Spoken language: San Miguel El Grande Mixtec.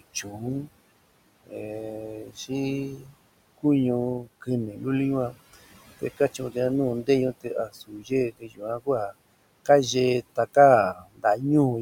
chuún xi kuñu kɨnɨ luli ñuan te ka chu'úntuña nu nteyu yuan te asu yeé te yuan kua ka yeé taka ntaá ñuú